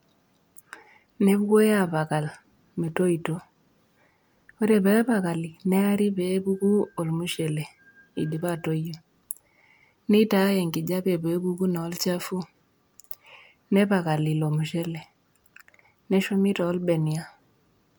nepuoi aapakal metoito, ore pee epakali, neari pee epuku olmushele eidipa atoiyo, neitaai enkijape naa peepuku naa olchafu, nepakali ilo mushele neshumi toolbenia.